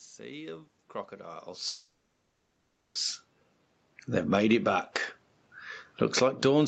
sea of crocodiles. They've made it back. Looks like Dawn's got the